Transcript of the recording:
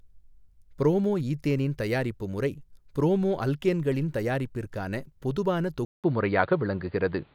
Promo ஈத்தேனின் தயாரிப்பு முறை ப்ரோமோ அல்கேன்களின் தயாரிப்பிற்கான பொதுவான தொகுப்பு முறையாக விளங்குகிறது.